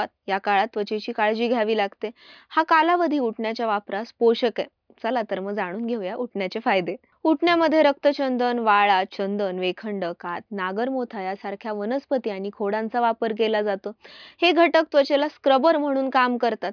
या काळात त्वचेची काळजी घ्यावी लागते हा कालावधी उठण्याच्या वापरास पोषक आहे चला तर मग जाणून घेऊया उठण्याचे फायदे उठण्यामध्ये रक्तचंदन वाळा चंदन वेखंड कात नागरमोथा यासारख्या वनस्पती आणि खोडांचा वापर केला जातो हे घटक त्वचेला स्क्रबर म्हणून काम करतात